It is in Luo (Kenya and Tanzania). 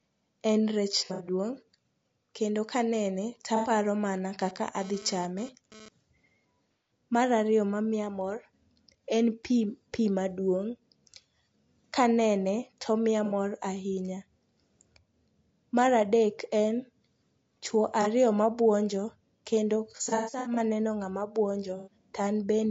en rech maduong'. Kendo kanene taparo mana kaka adhi chame. Marariyo ma miya mor, en pi pi maduong'. Kanene tomiya mor ahinya. Maradek en chwo ariyo mabuonjo, kendo sa asaya maneno ng'ama buonjo to anbe